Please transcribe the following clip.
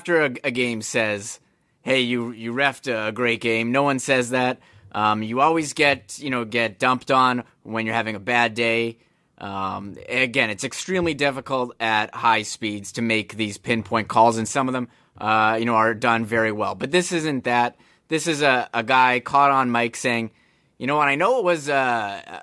after a, a, game says, "Hey, you you refed a great game." No one says that. Um, you always get you know get dumped on when you're having a bad day. Um, again, it's extremely difficult at high speeds to make these pinpoint calls, and some of them, uh, you know, are done very well. But this isn't that. This is a, a guy caught on mic saying, "You know what? I know it was uh,